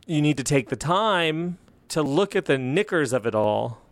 you need to take the time to look at the knickers of it all.